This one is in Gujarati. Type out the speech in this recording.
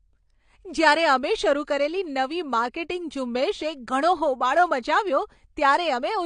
જ્યારે અમે શરૂ કરેલી નવી માર્કેટિંગ ઝુંબેશએ ઘણો હોબાળો મચાવ્યો, ત્યારે અમે